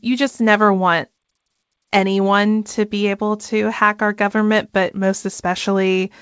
you just never want anyone to be able to hack our government, but most especially